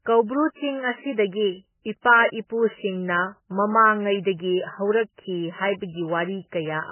ꯀꯧꯕ꯭ꯔꯨ ꯆꯤꯡ ꯑꯁꯤꯗꯒꯤ ꯏꯄꯥ ꯏꯄꯨꯁꯤꯡꯅ ꯃꯃꯥꯡꯉꯩꯗꯒꯤ ꯍꯧꯔꯛꯈꯤ ꯍꯥꯏꯕꯒꯤ ꯋꯥꯔꯤ ꯀꯌꯥ